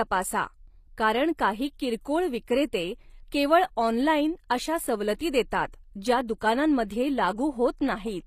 तपासा, कारण काही किरकोळ विक्रेते केवळ ऑनलाइन अशा सवलती देतात, ज्या दुकानांमध्ये लागू होत नाहीत.